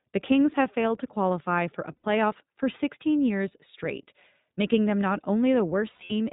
The Kings have failed to qualify for a playoff for 16 years straight, making them not only the worst team in